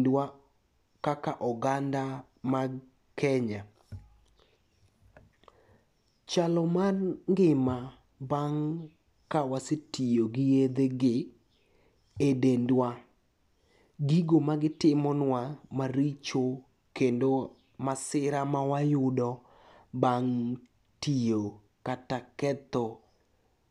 kindwa kaka oganda mag Kenya. Chalo mar ngima bang' ka wasetiyo gi yedhegi e dendwa gigo magitimonwa maricho kendo masira mawayudo bang' tiyo kata ketho